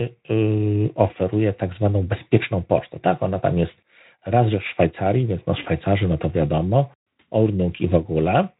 y, oferuje tak zwaną bezpieczną pocztę. Tak? Ona tam jest raz, że w Szwajcarii, więc no Szwajcarzy, no to wiadomo, Ordnung i w ogóle,